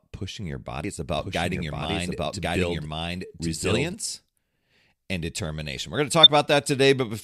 pushing your body it's about guiding your mind to build resilience and determination we're going to talk about that today but before